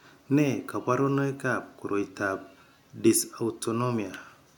Nee kabarunoikab koroitoab Dysautonomia?